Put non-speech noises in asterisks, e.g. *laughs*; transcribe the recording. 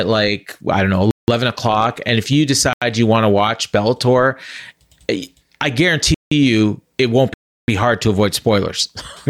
at like I don't know, eleven o'clock, and if you decide you want to watch Bellator. I guarantee you it won't be hard to avoid spoilers. *laughs*